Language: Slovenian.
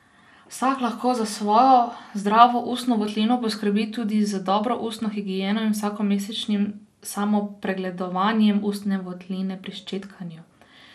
Vsak lahko za svojo zdravo ustno votlino poskrbi tudi z dobro ustno higieno in vsakomesečnim samopregledovanjem ustne votline pri ščetkanju.